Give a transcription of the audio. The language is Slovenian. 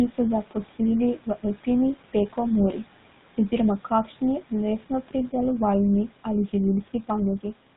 niso zaposlili v Alpini, Peku, Muri oziroma kakšni lesnopredelovalni ali živilski panogi.